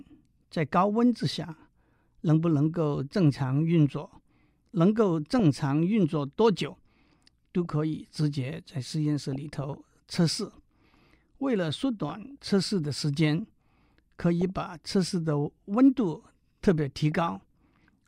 在高温之下能不能够正常运作，能够正常运作多久，都可以直接在实验室里头测试。为了缩短测试的时间，可以把测试的温度特别提高，